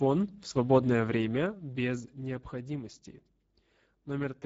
в свободное время без необходимости – Номер